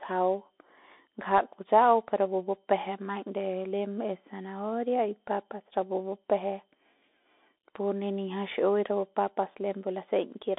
ngja ktsa'au pe rapu bupje maiñ de lem maiñ zanahoria y papas rapu bupje pu ne niñja xi'iui pu papas lembe laseiñ ke